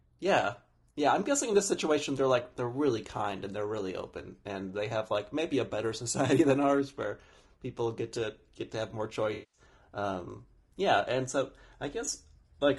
Yeah. Yeah, I'm guessing in this situation they're like they're really kind and they're really open and they have like maybe a better society than ours where people get to get to have more choice. Um, yeah, and so I guess like